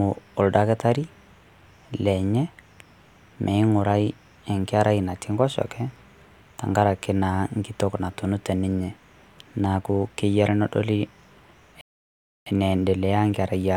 oldakitari lenye meing'urai enkerai natii enkoshoke tenkaraki naa nkitok natunute ninye neaku keyiore nedoli eneendelea nkerai